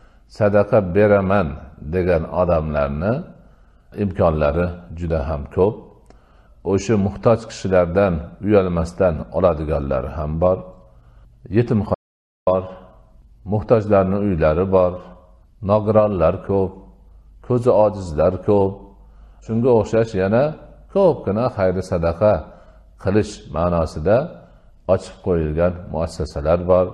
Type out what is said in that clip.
sadaqa beraman degan odamlarni imkonlari juda ham ko'p o'sha muhtoj kishilardan uyalmasdan oladiganlari ham bor yetimxonalar bor muhtojlarni uylari bor nogironlar ko'p ko'zi ojizlar ko'p shunga o'xshash yana ko'pgina xayri sadaqa qilish ma'nosida ochib qo'yilgan muassasalar bor